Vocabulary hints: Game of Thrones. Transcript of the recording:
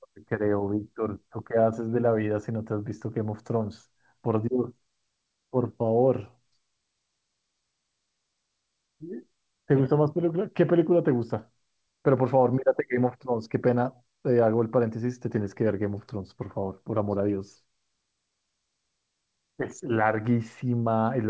Creo, Víctor, ¿tú qué haces de la vida si no te has visto Game of Thrones? Por Dios. Por favor. ¿Sí? ¿Te gusta más película? ¿Qué película te gusta? Pero por favor, mírate Game of Thrones. Qué pena. eh, hago el paréntesis. Te tienes que ver Game of Thrones, por favor, por amor a Dios. Es larguísima, es